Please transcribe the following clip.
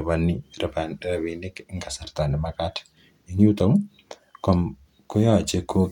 komoliponi rabinik en kasarta nemagat. En yuto koyoche kogeny